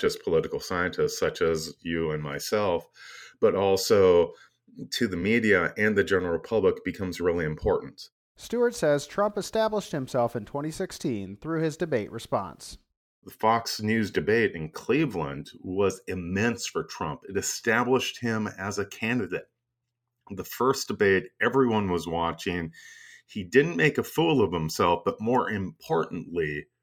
just political scientists such as you and myself, but also to the media and the general public becomes really important. Stewart says Trump established himself in 2016 through his debate response. The Fox News debate in Cleveland was immense for Trump. It established him as a candidate. The first debate, everyone was watching. He didn't make a fool of himself, but more importantly,